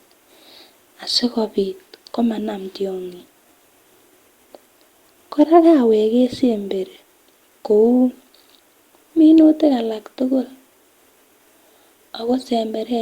asikopit komanam tyongik. Koraa kawek mesembei kou minutik alak tukul ako semberenywan